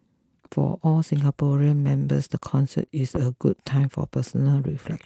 for our Singaporean members the concert is a good time for personal reflection